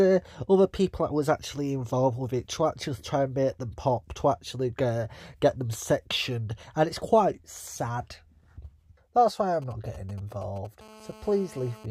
uh, other people that was actually involved with it to actually try and make them pop, to actually get, get them sectioned, and it's quite sad. That's why I'm not getting involved, so please leave me